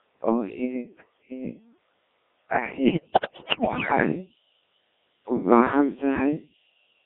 oo hilib hilib ahi waxay u baahan tahay